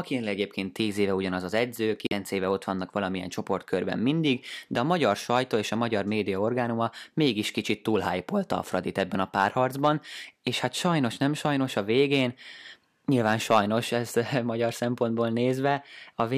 aki egyébként 10 éve ugyanaz az edző, 9 éve ott vannak valamilyen csoportkörben mindig, de a magyar sajtó és a magyar média orgánuma mégis kicsit túlhájpolta a Fradit ebben a párharcban, és hát sajnos nem sajnos a végén Nyilván sajnos ez magyar szempontból nézve, a